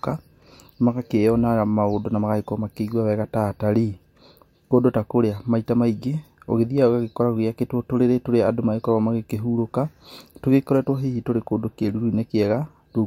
magakĩonaga maũndũ na magagĩkrwo makĩigwa wega ta atarii. Kũndũ ta kũrĩa maita maingĩ, ũgĩthiaga ũgagĩkora gũgĩakĩtwo tũrĩrĩ tũrĩa andũ magĩkoragwa magĩkĩhurũka, tũgĩkoretwo hihi tũrĩ kũndũ kĩruruinĩ kĩega, rungu